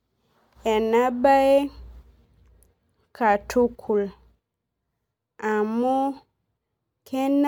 ena bae katukul amu